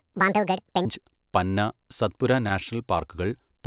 Bandhavgarh, Pench, Panna, Satpura national പാർക്കുകൾ